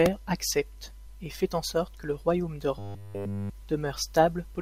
accepte, et fait en sorte que Le Royaume de Roldem demeure stable